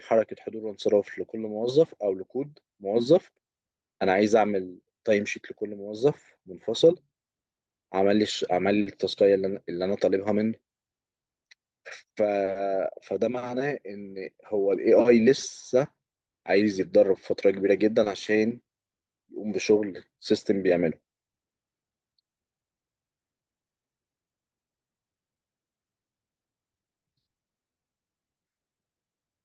حركه حضور وانصراف لكل موظف او لكود موظف انا عايز اعمل تايم شيت لكل موظف منفصل عمل لي الش- عمل لي التاسكيه اللي انا اللي انا طالبها منه ف... فده معناه ان هو الاي اي لسه عايز يتدرب فترة كبيرة جدا عشان يقوم بشغل سيستم بيعمله